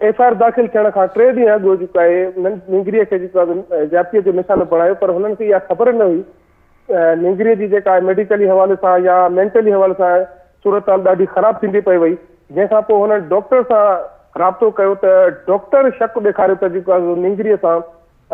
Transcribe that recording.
F I are दाख़िल थियण खां टे ॾींहं अॻु जेको आहे निंगरीअ खे जेको जो निशानो बणायो पर हुननि खे ख़बर न हुई निंगरीअ जी जेका मेडिकली हवाले सां या मेंटली हवाले सां सूरत हाल ॾाढी ख़राबु थींदी पई वई जंहिंखां पोइ डॉक्टर से राब्तो कयो डॉक्टर शक ॾेखारियो त जेको आहे